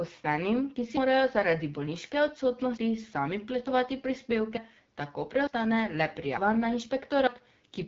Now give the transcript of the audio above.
Zaposlenim, ki si morajo zaradi bolniške odsotnosti sami plačevati prispevke, tako preostane le prijava na inšpektorat, ki